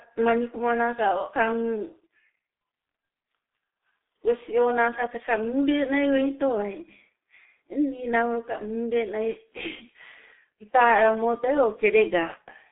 manikumana wakang wesiona ka teka muule nai weitowai. Eng ninauloka muule nai ita alamo tee o kelega,